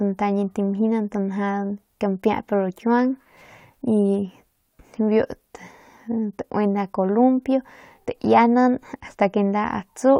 tantañin timjinan tinjiadat kampiap ru ikiuan y biu tuen nda columpio tianan asta ke nda atsu